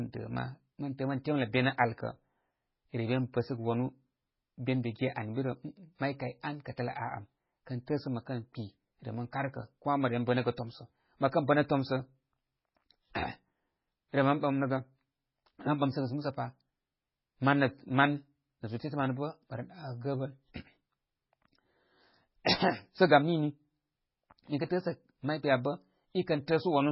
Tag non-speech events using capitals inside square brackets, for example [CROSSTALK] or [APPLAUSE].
də' ma. Mən tə'ə' mən temlə be nə' al kə' re be ren bəsəgə wanu ben be ge ani ən birə mai may kay an kətələ aa ām, kən təə' səm mə kən kpi rem ren karkə. Kuma mə ren bənəgə tomsə. Mə kə bən tomsə' [NOISE] rem ren ɓɨm nəgə. Mə ren ɓɨmkə ə musə pa. Man nə man nə zul retə' manə bə' mə ren ɗakagə gəbəl [UNINTELLIGIBLE] sə' gam nini, mi kə tə'ə'səgə may piya bə' i kən tə'ə' su wanu